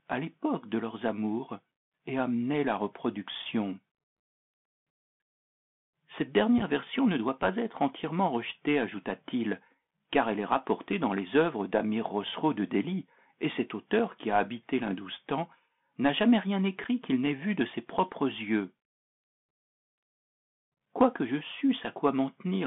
à l'époque de leurs amours et amenait la reproduction. Cette dernière version ne doit pas être entièrement rejetée, ajouta-t-il, car elle est rapportée dans les œuvres d'Amir Rosro de Delhi, et cet auteur qui a habité l'Indoustan, n'a jamais rien écrit qu'il n'ait vu de ses propres yeux. Quoique je susse à quoi m'en tenir